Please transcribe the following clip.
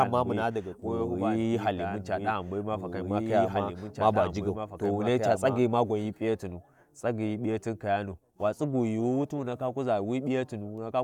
ɗi-ɗi